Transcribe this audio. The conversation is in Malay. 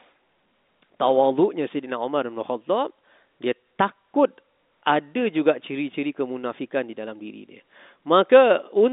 tawaduknya Sayyidina Umar bin Khattab, dia takut ada juga ciri-ciri kemunafikan di dalam diri dia. Maka